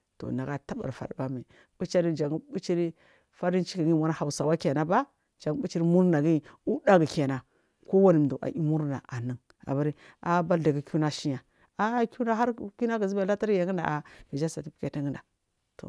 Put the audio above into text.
nagataban fadbamai bucir jan buciri farinciki giyi wanu hausawaba jan bucir murnagiyi uɗagu kenan kow aniduu aiyu murna anun aa birthday gu kina shiya aa kina gazube latur yaginda kijasin dare ginda